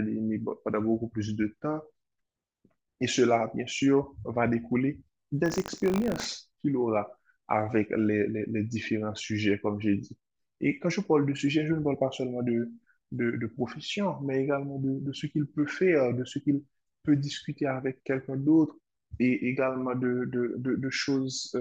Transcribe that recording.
l'ai aimé bo- pendant beaucoup plus de temps. Et cela, bien sûr, va découler des expériences qu'il aura avec les, les- les différents sujets, comme j'ai dit. Et quand je parle de sujet, je ne parle pas seulement de, de, de profession, mais également de, de ce qu'il peut faire, de ce qu'il peut discuter avec quelqu'un d'autre, et également de, de, de, de choses, euh,